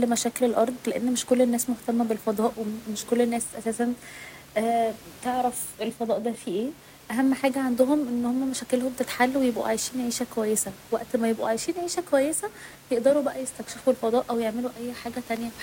مشاكل الأرض لان من كل الناس مهتمة بالفضاء و مش كل الناس اساساً تعرف الفضاء ده فيه ايه اهم حاجة عندهم ان هما مشاكلهم تتحل و يبقوا عايشين عيشة كويسة وقت ما يبقوا عايشين عيشة كويسة يقدروا بقا يستكشفوا الفضاء او يعملوا اي حاجة تانية في